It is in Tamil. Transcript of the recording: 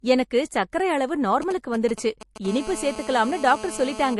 எனக்கு சர்க்கரை அளவு நார்மலுக்கு வந்துடுச்சு, இனிப்பு சேர்த்துக்கலாம்ன்னு டாக்டர் சொல்லிட்டாங்களே...